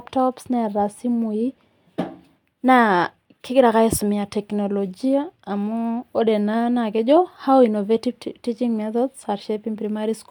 keetalaptops neeta isimui naa kegira ake aisumia teknolojia naa ore ena naa kejo innovated teaching methods te